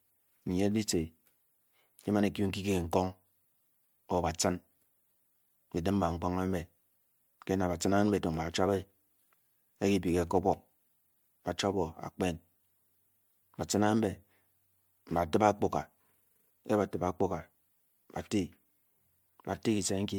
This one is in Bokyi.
oyen ke tem kemani ladi baten or kekong be dim ban pkung